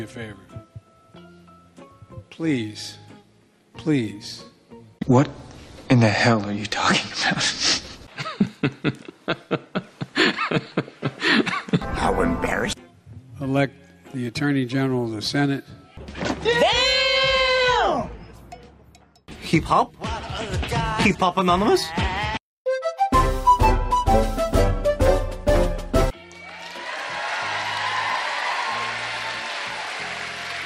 a favor? Please, please. What in the hell are you talking about? How embarrassing. Elect the Attorney General of the Senate. Damn! Hip hop? Hip hop Anonymous?